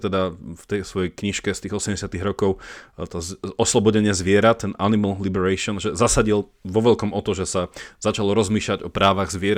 teda v tej svojej knižke z tých 80 rokov e, to oslobodenie zvierat, ten Animal Liberation, že zasadil vo veľkom o to, že sa začalo rozmýšľať o právach zvierat